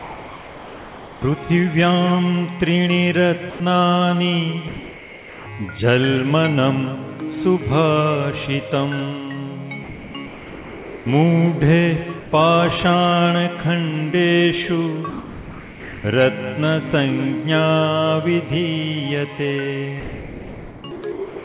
पृथिव्यां त्रीणि रत्नानि जल्मनं सुभाषितम् मूढे पाषाणखण्डेषु रत्नसंज्ञा विधीयते